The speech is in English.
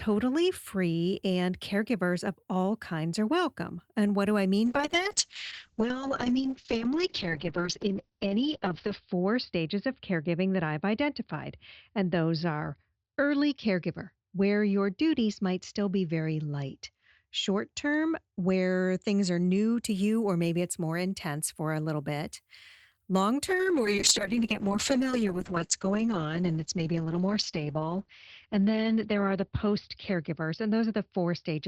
totally free, and caregivers of all kinds are welcome. And what do I mean by that? Well, I mean family caregivers in any of the four stages of caregiving that I've identified. And those are early caregiver, where your duties might still be very light, short term, where things are new to you, or maybe it's more intense for a little bit long term where you're starting to get more familiar with what's going on and it's maybe a little more stable. And then there are the post caregivers, and those are the four stages